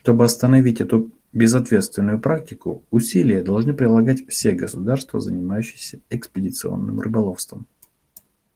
Чтобы остановить эту безответственную практику, усилия должны прилагать все государства, занимающиеся экспедиционным рыболовством.